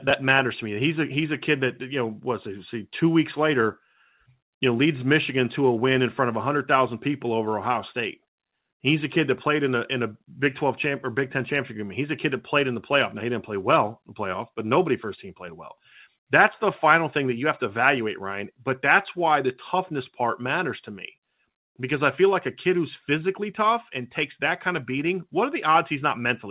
that matters to me. He's a he's a kid that you know was see two weeks later, you know leads Michigan to a win in front of 100,000 people over Ohio State. He's a kid that played in a in a Big Twelve champ or Big Ten championship game. He's a kid that played in the playoff. Now he didn't play well in the playoff, but nobody first team played well. That's the final thing that you have to evaluate, Ryan. But that's why the toughness part matters to me. Because I feel like a kid who's physically tough and takes that kind of beating, what are the odds he's not mentally